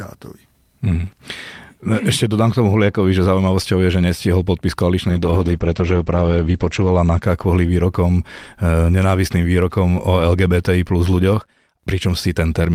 kandidátovi. Mm. Ešte dodám k tomu Huliakovi, že zaujímavosťou je, že nestihol podpis koaličnej dohody, pretože ho práve vypočúvala NAKA kvôli výrokom, e, nenávistným výrokom o LGBTI plus ľuďoch pričom si ten termín